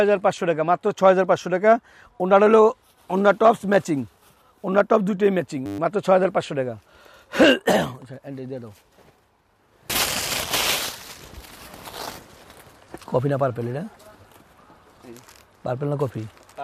হাজার পাঁচশো টাকা মাত্র ছয় হাজার পাঁচশো টাকা ওনার হলো ওনার টপস ম্যাচিং ওনার টপ দুটোই ম্যাচিং মাত্র ছয় হাজার পাঁচশো টাকা কফি না পারপেল এটা পার্পল না কফি